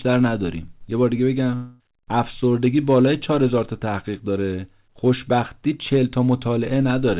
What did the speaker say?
بیشتر نداریم. یه بار دیگه بگم افسردگی بالای 4000 تا تحقیق داره خوشبختی 40 تا مطالعه نداره